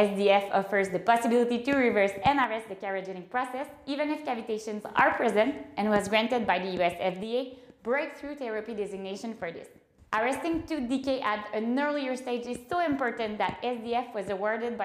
SDF offers the possibility to reverse and arrest the cariogenic process even if cavitations are present and was granted by the US FDA breakthrough therapy designation for this. Arresting tooth decay at an earlier stage is so important that SDF was awarded by